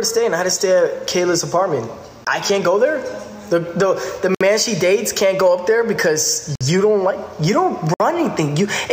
to stay and I had to stay at Kayla's apartment? I can't go there? The, the, the man she dates can't go up there because you don't like you don't run anything. You